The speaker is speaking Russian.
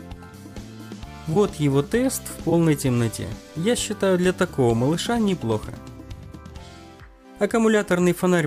Вот его тест в полной темноте. Я считаю для такого малыша неплохо. Аккумуляторный фонарь